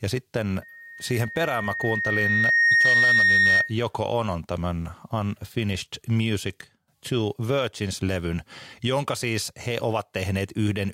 ja sitten siihen perään mä kuuntelin John Lennonin ja Joko Onon tämän Unfinished Music to Virgins-levyn, jonka siis he ovat tehneet yhden